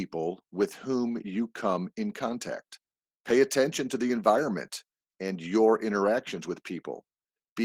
people with whom you come in contact. Pay attention to the environment and your interactions with people. Be